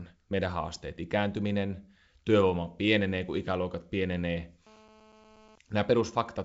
Meidän haasteet, ikääntyminen, työvoima pienenee, kun ikäluokat pienenee. Nämä perusfaktat